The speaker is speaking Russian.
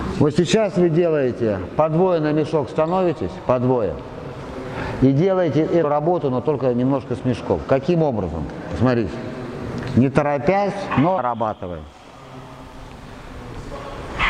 Вот сейчас вы делаете, подвое на мешок становитесь, подвое, и делаете эту же работу, но только немножко с мешком. Каким образом? Смотрите не торопясь, но нарабатывая.